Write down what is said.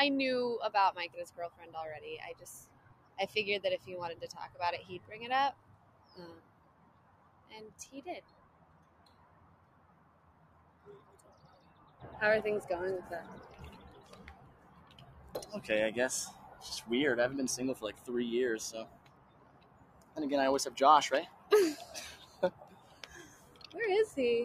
I knew about Mike and his girlfriend already. I just, I figured that if he wanted to talk about it, he'd bring it up. Um, and he did. How are things going with that? Okay, I guess. It's just weird. I haven't been single for like three years, so. And again, I always have Josh, right? Where is he?